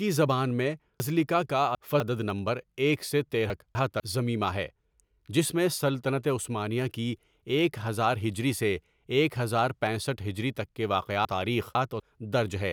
زبان میں فَذلِکہ کا عدد نمبر ایک سے تیرہ تک ضمیمہ ہے جس میں سلطنت عثمانیہ کی ایک ہزار ہجری سے ایک ہزار پینسٹھ ہجری تک کے واقعات و تاریخ درج ہے